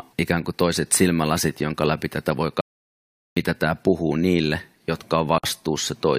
ikään kuin toiset silmälasit, jonka läpi tätä voi mitä tämä puhuu niille, jotka on vastuussa